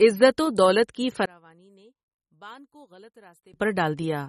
عزت و دولت کی فراوانی نے بان کو غلط راستے پر ڈال دیا ۔